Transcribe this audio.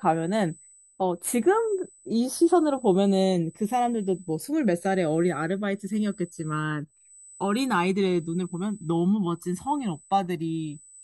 가면은, 어, 지금 이 시선으로 보면은 그 사람들도 뭐 스물 몇 살의 어린 아르바이트생이었겠지만, 어린 아이들의 눈을 보면 너무 멋진 성인 오빠들이